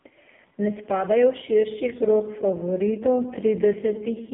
Ne spadajo v širši krog favoritov tridesetih